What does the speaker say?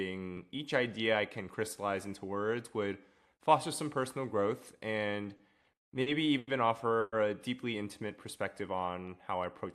hoping each idea I can crystallize into words would foster some personal growth and maybe even offer a deeply intimate perspective on how I approach